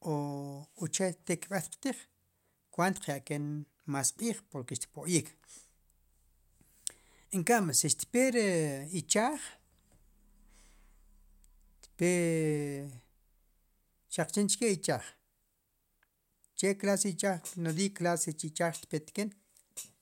o oche te kb'ej xtiqtij kuant xtqyaken mas q'ib' porque xpoqik enkam si xperi ichaj xaq chichike ichaj che klas ichaj no diay klas chi ichaj tpetken